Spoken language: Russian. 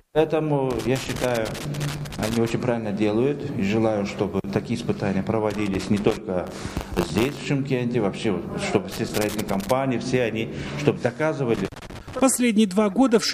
поэтому я считаю, они очень правильно делают и желаю, чтобы такие испытания проводились не только здесь, в Шимкенте, вообще, чтобы все строительные компании, все они, чтобы доказывали Последние два года в